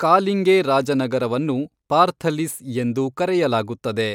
ಕಾಲಿಂಗೇ ರಾಜನಗರವನ್ನು ಪಾರ್ಥಲಿಸ್ ಎಂದು ಕರೆಯಲಾಗುತ್ತದೆ.